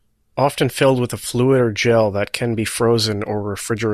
Often filled with a fluid or gel that can be frozen or refrigerated.